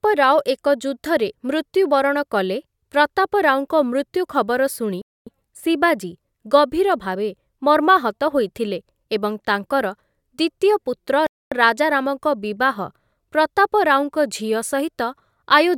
ଏକ ଯୁଦ୍ଧରେ ମୃତ୍ୟୁବରଣ କଲେ ପ୍ରତାପରାଓଙ୍କ ମୃତ୍ୟୁ ଖବର ଶୁଣି ଶିବାଜୀ ଗଭୀର ଭାବେ ମର୍ମାହତ ହୋଇଥିଲେ ଏବଂ ତାଙ୍କର ଦ୍ୱିତୀୟ ପୁତ୍ର ରାଜାରାମଙ୍କ ବିବାହ ପ୍ରତାପରାଓଙ୍କ ଝିଅ ସହିତ